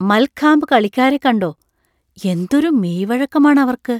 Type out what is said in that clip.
മൽഖാംബ് കളിക്കാരെ കണ്ടോ? എന്തൊരു മെയ്‌വഴക്കം ആണ് അവർക്ക്!